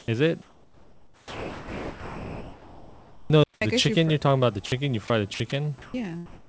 Is it? No, the chicken. You are talking about the chicken. You fry the chicken. Yeah.